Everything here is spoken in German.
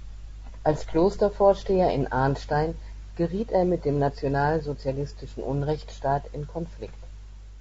Als Klostervorsteher in Arnstein geriet er mit dem nationalsozialistischen Unrechtsstaat in Konflikt.